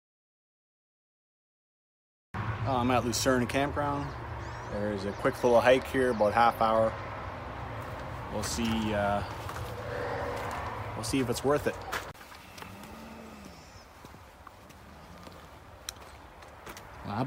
Uh, I'm at Lucerne Campground. There's a quick little hike here, about half hour. We'll see. Uh, we'll see if it's worth it.